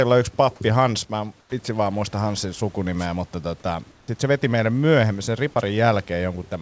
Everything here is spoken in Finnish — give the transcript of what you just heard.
yksi pappi Hans, mä vitsi vaan muista Hansin sukunimeä, mutta tota, sitten se veti meidän myöhemmin sen Riparin jälkeen jonkun